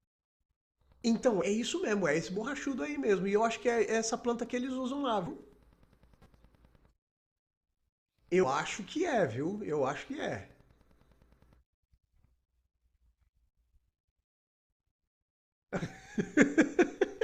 Então, é isso mesmo, é esse borrachudo aí mesmo. E eu acho que é essa planta que eles usam lá, viu? Eu acho que é, viu? Eu acho que é.